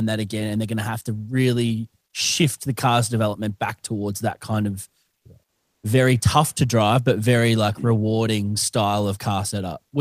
that again, and they're going to have to really shift the car's development back towards that kind of very tough to drive, but very like rewarding style of car setup,